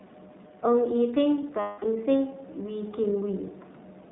Eng Yee Peng Gan Eng Seng Wee Kim Wee